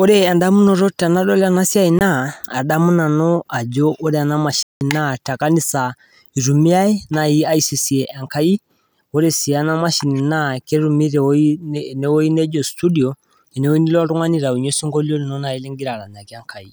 ,oree indamunoto tenadol ena siai naa adamu nanu ajo ore ena imashini naa te nkanisa eitumiyai naii aisisie enkai. Ore aii ena imashini naa ketumi teweji nejo isutudio, teweji nilo iltungani aitunye osunkolio lino nai ligira aisisie enkai.